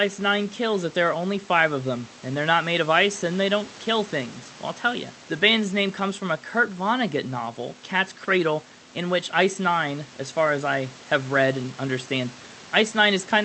Ice Nine Kills if there are only five of them, and they're not made of ice and they don't kill things. Well, I'll tell you. The band's name comes from a Kurt Vonnegut novel, Cat's Cradle, in which Ice Nine, as far as I have read and understand, Ice 9 is kind